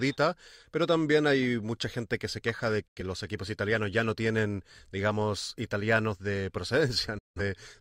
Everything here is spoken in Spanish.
Saudita, pero también hay mucha gente que se queja de que los equipos italianos ya no tienen, digamos, italianos de procedencia, De,